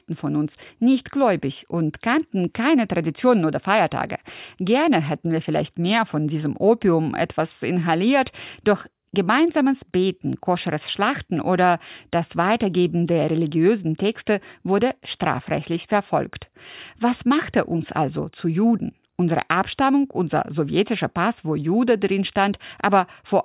von uns nicht gläubig und kannten keine Traditionen oder Feiertage. Gerne hätten wir vielleicht mehr von diesem Opium etwas inhaliert, doch Gemeinsames Beten, koscheres Schlachten oder das Weitergeben der religiösen Texte wurde strafrechtlich verfolgt. Was machte uns also zu Juden? Unsere Abstammung, unser sowjetischer Pass, wo Jude drin stand, aber vor